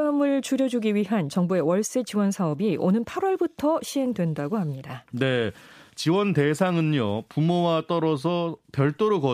부담을 줄여주기 위한 정부의 월세 지원 사업이 오는 8월부터 시행된다고 합니다. 네. 지원 대상은요, 부모와 떨어서 별도로